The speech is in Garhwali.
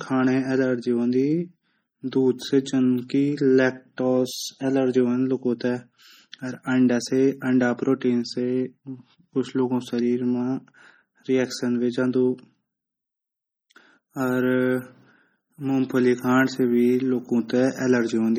खाणा एलर्जी हूंदी दूध से लैक्टोज एलर्जी हूदी लूखू थै। अःडा प्रोटीन से कुछ लोगों शरीर मा रियेकसन वे जांदू। अर मुमफली खाणू से भी लूखू थै एलर्जी हूंद)